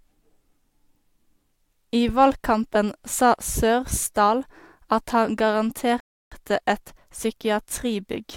I valgkampen sa Sørsdahl at han garanterte et psykiatribygg.